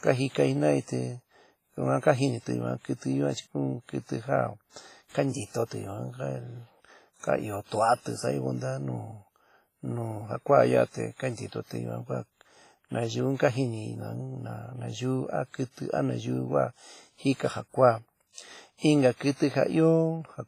ka jikai jinai te yuan ka jínitɨ yuan kɨtɨ yuan chi ku in kɨtɨ ja kantitoti yuan ka ɨó tua'ati sa'ayo cuenta nu nu ja kua ya te kantitoti yuan kua nayuú un ka jinií naun nayiu a kɨtɨ a nayu kuaá jika ja kuá inka kɨtɨ ja ɨó ja